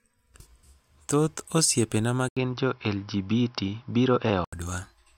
Thoth osiepena ma gin jo-LGBT biro e odwa.